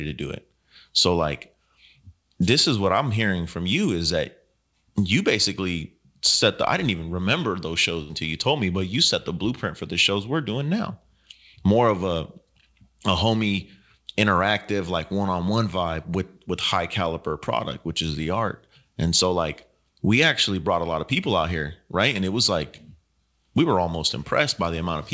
to do it. So like this is what I'm hearing from you is that you basically set the I didn't even remember those shows until you told me, but you set the blueprint for the shows we're doing now more of a a homie, interactive like one-on-one vibe with with high caliber product which is the art and so like we actually brought a lot of people out here right and it was like we were almost impressed by the amount of